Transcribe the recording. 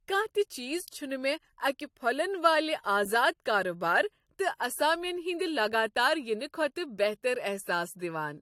کانٛہہ تہ چیز چھنہٕ مےٚ اکہ پھۄلن والہ آزاد کارٕبار تہٕ اسامین ہٕنٛد لگاتار ینہٕ کھۄتہٕ بہتر احساس دوان۔